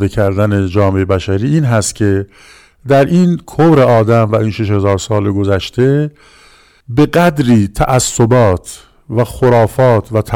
کردن جامعه بشری این هست که در این کور آدم و این 6000 سال گذشته به قدری تعصبات و خرافات و